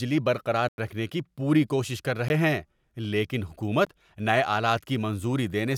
بجلی برقرار رکھنے کی پوری کوشش کر رہے ہیں لیکن حکومت نئے آلات کی منظوری دینے